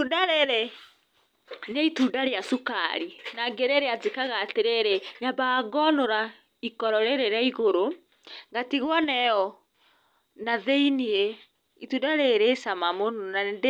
Itunda rĩrĩ nĩ itunda rĩa cukari na ngĩrĩrĩa njĩkaga atĩrĩrĩ, nyambaga ngonũra ikoro rĩrĩ rĩa igũrũ ngatigwo na ĩyo, na thĩiniĩ. Itunda rĩrĩ rĩ cama mũno na nĩ